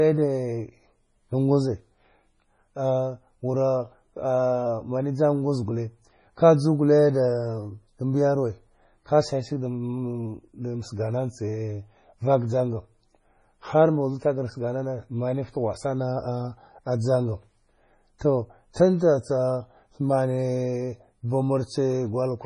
saide a ɗa nguze a wura mani jang nguz gule ka jug ule damb yarwe ka sai sag dam sganana che vak janga har mbaidu takar da sganana manifta ghwa’a sana ajanga tu tanɗa cha manee bamurche gwar